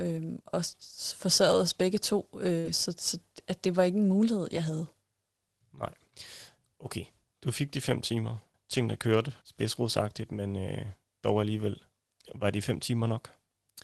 øh, og forsørgede os begge to. Øh, så, så at det var ikke en mulighed, jeg havde. Nej. Okay, du fik de fem timer. Tingene kørte spidsrodsagtigt, men øh, dog alligevel. Var de fem timer nok?